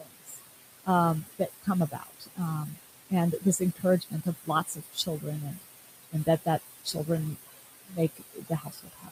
um, that come about, um, and this encouragement of lots of children and and that that children make the household happy,